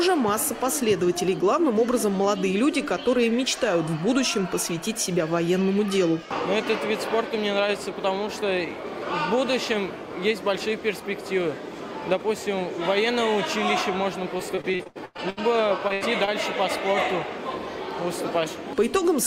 уже масса последователей. Главным образом молодые люди, которые мечтают в будущем посвятить себя военному делу. Ну, этот вид спорта мне нравится, потому что в будущем есть большие перспективы. Допустим, в военное училище можно поступить, либо пойти дальше по спорту выступать. По итогам